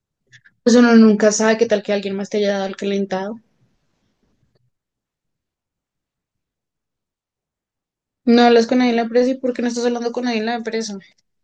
Pues uno nunca sabe qué tal que alguien más te haya dado el calentado. No hablas con nadie en la empresa y por qué no estás hablando con nadie en la empresa.